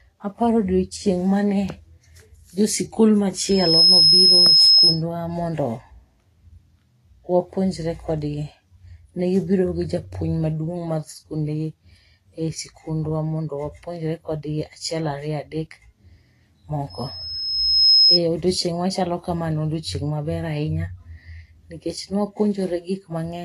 aparo odiochieng mane jo sikul machielo nobiro e sikundwa mondo wapuonjre kodgi. Ne gibiro gi japuonj maduong mar skundgi e sikundwa mondo wapuonjre kodgi achiel ariyo adek moko. Odiochieng' machalo kama ne en odiochieng maber ahinya nikech nwapuonjore gik mangeny